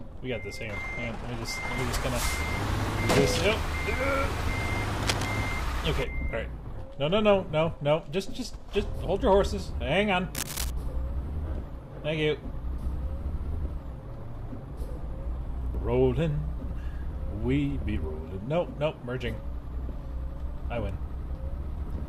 We got this. Hang on. Hang on. Let me just, let me just gonna... Okay, alright. No, no, no, no, no. Just, just, just hold your horses. Hang on. Thank you. Rolling. We be rolling. Nope, nope, merging. I win.